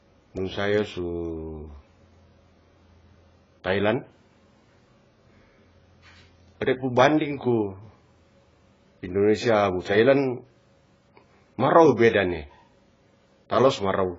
nun saya su thailand, re pumbandingku indonesia wu thailand marow beda ne talos marow.